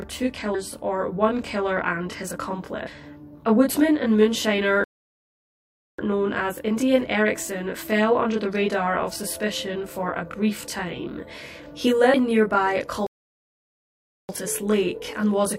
two killers or one killer and his accomplice. A woodsman and moonshiner known as Indian Erickson fell under the radar of suspicion for a brief time. He lived in nearby Cultus Lake and was